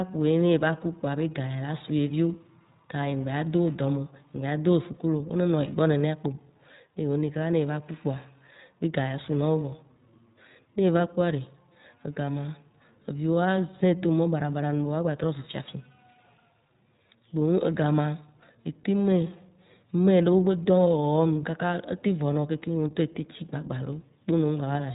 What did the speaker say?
kpoe ne ye va ku kpoa, be ga ya la su ye viwo, ta ye ŋgba ya dewo dɔ me o. Ye ŋgba ya dowo sukulu o, wo ne nɔ yegbɔ nenea kpo, ne yewo li kaka ne va ku kpoa, be ga ya su nɔwo vɔ. Ne eva kua ɖe, ega ma, eviwowo woa zĩ to mɔ baɖa baɖa nu woagba trɔ zu fiafi. Boŋ ega ma, etŋ mɛ, mɛ ɖe wobe dɔwɔwɔwo nu kaka ateŋ vɔ nɔ keŋkeŋ, wò ŋtɔ eteŋ tsi gbagbalo, kponɔ mgba va le